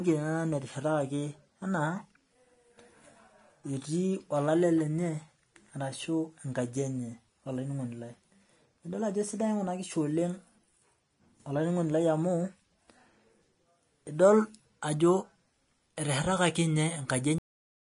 nateshetakaki enaa etii olale lenye ashu enkaji enye idol ajo esidai kuna kishu amu eteshetakaki ninche enkaji enye